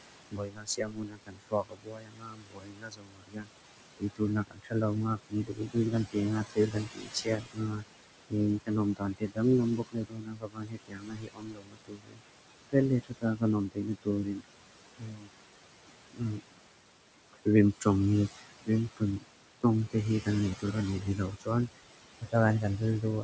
Bóina siamuná kan xóak a bóya ngá. Bóina zóba yán títúr na kan txaláu ngá. Kan dúdún kan téi ngá. Tél kan téi txét ngá. Ní kan om tóntéi dang lambok ne dóná. Ká van hé téi ngá hí omló na tóren. Fenle txaták án om téi na tóren. Rimchóng hí. Rimchóntóntéi hí kan ne itóra ne. Ní lótsá án txaták án kan rilúba a